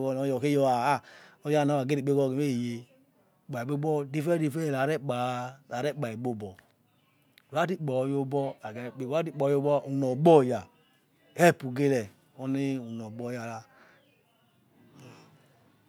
ha ono yana oraye rikpe ghoro nor onoya okheyori haha oni oyana ogheribkpegore eyeh rukpa igbe obo different different way rarekpage be obo kpa rarekpaigbe obo urati kpa oyo obo aga-ikpegoro irati paw unogboya helpu gere oniunogbo yara